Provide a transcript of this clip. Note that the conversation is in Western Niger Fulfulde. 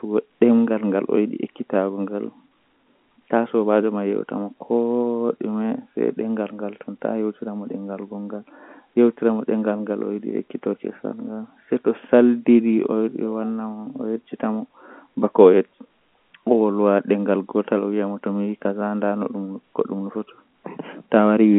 to